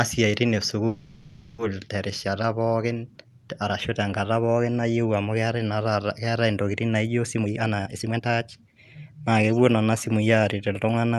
siaitin esukuul terishata pookin arashu tenkata pookin nayieu amu keetae naa taata keetae intokitin naa ijo isimui enaa esimu entaach. Naa kepuo niana simui aaret iltunganak